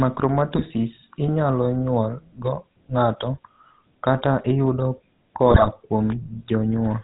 Hemochromatosis inyalo nyuol go ng'ato kata iyudo koa kuom jonyuol.